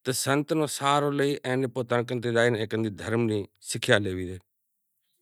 تو سنت نو سہارو لئی دھرم نی سگھیا نو